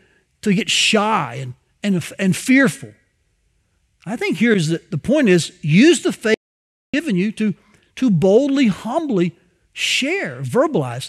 to get shy and, and, and fearful. I think here is the, the point is use the faith given you to, to boldly, humbly share, verbalize